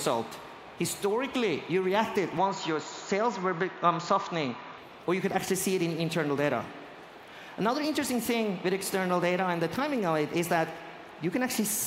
result. Historically, you reacted once your sales were um, softening, or you could actually see it in internal data. Another interesting thing with external data and the timing of it is that you can actually